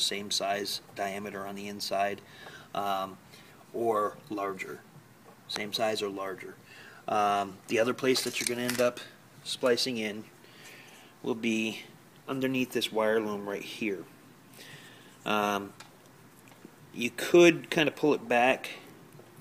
same size diameter on the inside, um, or larger, same size or larger. Um, the other place that you're gonna end up splicing in will be underneath this wire loom right here. Um, you could kind of pull it back